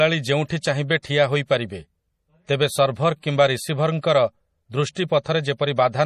ଖେଳାଳି ଯେଉଁଠି ଚାହିଁବେ ଠିଆ ହୋଇପାରିବେ, ତେବେ ସର୍ଭର୍ କିମ୍ବା ରିସିଭର୍‌ଙ୍କର ଦୃଷ୍ଟି ପଥରେ ଯେପରି ବାଧା